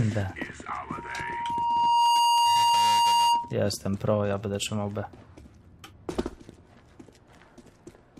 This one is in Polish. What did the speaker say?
d Dobra, ja idę B. Ja jestem pro, ja będę trzymał B.